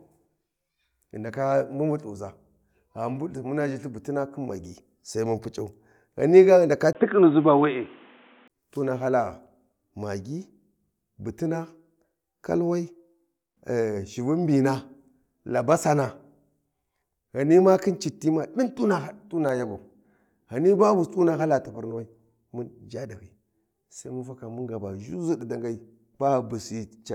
ghi ndaka mbumbulu za gha mbumbuli muna zha lthi butina khin magi, sai mun puc’an Ghani ga ghi ndaka tikhinuzi ba we’e t’u nah ala magi, buttina, kalwai eh shivin mbina, labasana ghama khin cittin din du na ha duna yagwau. Ghani babu du nah ala taparnuwai mun zha dahyi sai mun faka mun ba zhu zidi da ngai ba ghu busi ca